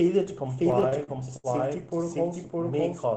failure to comply to safety protocols may cause